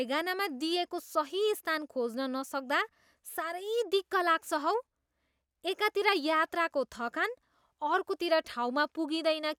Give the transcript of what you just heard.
ठेगानामा दिइएको सही स्थान खोज्न नसक्दा साह्रै दिक्क लाग्छ हौ। एकातिर यात्राको थकान, अर्कोतिर ठाउँमा पुगिँदैन